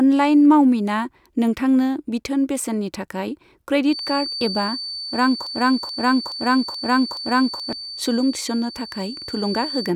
Online मावमिना नोंथांनो बिथोन बेसेननि थाखाय क्रेडिट कार्ड एबा रांख' सुलुं थिसननो थाखाय थुलुंगा होगोन।